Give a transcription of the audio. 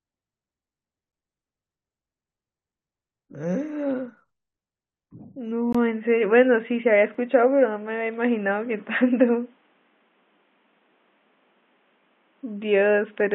¡Ah! No, en serio. Bueno, sí, se había escuchado, pero no me había imaginado que tanto. Dios, pero